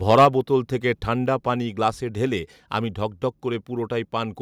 ভরা বোতল থেকে ঠাণ্ডা পানি গ্লাসে ঢেলে আমি ঢকঢক করে পুরোটাই পান